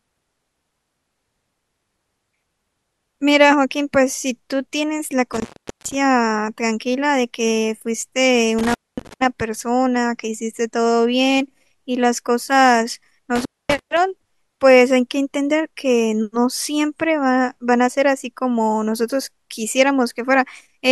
Mira, Joaquín, pues si tú tienes la conciencia tranquila de que fuiste persona, que hiciste todo bien y las cosas no pues hay que entender que no siempre va- van a ser así como nosotros quisiéramos que fuera.